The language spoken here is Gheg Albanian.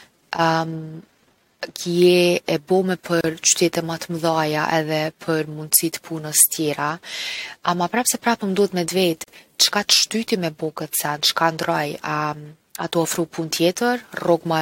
Ti je e bome për qytete ma t’mdhaja edhe për mundsi t’punës tjera ama prap se prap m’duhet me t’vet, çka t’shtyjti me bo kët sen? çka ndrroj? A tu ofru punë tjetër? Rrogë ma